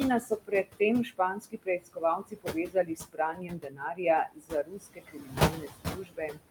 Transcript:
so pred tem španski preiskovalci povezali s pranjem denarja za ruske kriminalne združbe prek